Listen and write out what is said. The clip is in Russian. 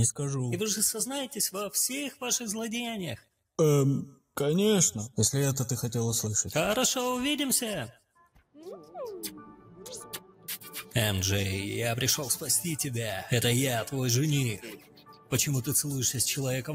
скажу. И вы же сознаетесь во всех ваших злодеяниях. Эм, конечно, если это ты хотел услышать. Хорошо, увидимся. Эмджей, я пришел спасти тебя. Это я, твой жених. Почему ты целуешься с